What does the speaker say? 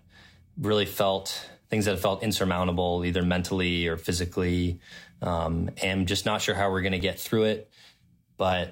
really felt things that felt insurmountable, either mentally or physically. Um, and just not sure how we're going to get through it. But